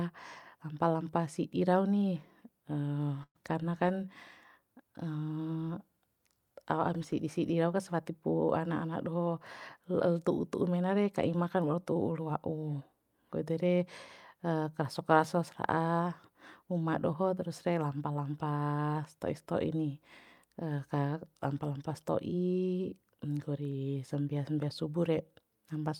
lampa lampa sidi rau ni karna kan ao aim sidi sidi rau ka sawatipu ana ana doho tu'u tu'u mena re ka ima ka waur tu'u ulu wa'u nggo ede re karaso karaso sara'a uma doho trus re lampa lampa sto'i sto'i ni lampa lampa sto'i nggori sambea sambea subu re lampa